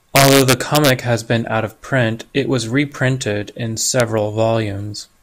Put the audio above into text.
Although the comic has been out of print, it was reprinted in several volumes.